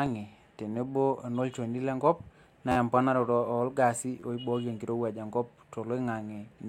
tebo onolchoni lenkop naa emponaroto olgaasi oibooki enkirowuaj enkop toloingange